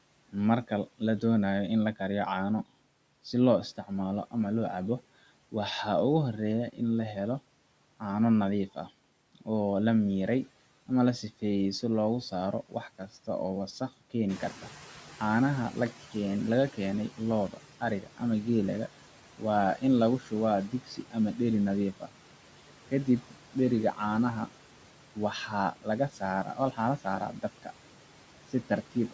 Marka la doonayo in la kariyo caano si loo isticmaalo ama loo cabbo, waxa ugu horreeya waa in la helo caano nadiif ah, oo la miiray ama la sifeeyey si looga saaro wax kasta oo wasakh keeni karta. Caanaha laga keenay lo’da, ariga ama geela waa in lagu shubaa digsi ama dheri nadiif ah. Kadib, dheriga caanaha waxaa la saaraa dabka , si tartiib